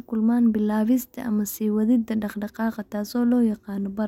kulmaan bilaabista ama sii wadida dhaqdhaqaaqa, taas oo loo yaqaan baraf.